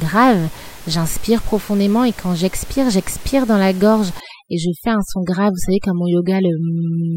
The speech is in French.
graves. J'inspire profondément et quand j'expire, j'expire dans la gorge et je fais un son grave. Vous savez, comme en yoga, le. Mm.